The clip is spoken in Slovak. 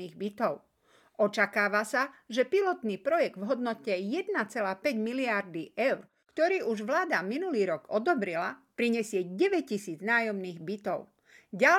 bytov. Očakáva sa, že pilotný projekt v hodnote 1,5 miliardy eur, ktorý už vláda minulý rok odobrila, prinesie 9000 nájomných bytov. Ďalšie